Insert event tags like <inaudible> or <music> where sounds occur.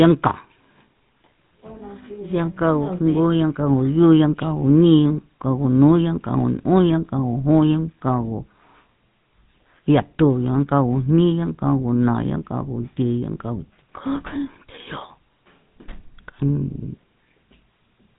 yanka, <noise> yankagu jngu, yankagu yu, yankagu ni, yankagu nu, yankagu n'on, yankagu jon, yankagu yatu, yankagu jni, yankagu na, yankagu thi, <unintelligible> <noise> kan